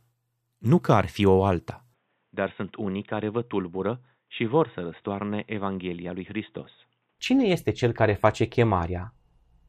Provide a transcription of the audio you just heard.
Nu că ar fi o alta, dar sunt unii care vă tulbură și vor să răstoarne Evanghelia lui Hristos. Cine este cel care face chemarea,